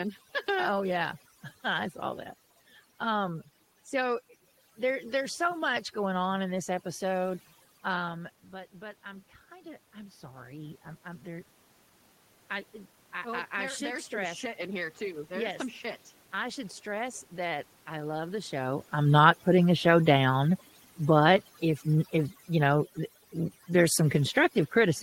end. oh yeah, I saw that. Um, so there there's so much going on in this episode. Um, but but I'm kind of I'm sorry. I'm, I'm there. I I, I, should there's stress some shit in here too. There's yes, some shit. I should stress that I love the show. I'm not putting the show down, but if if you know, there's some constructive criticism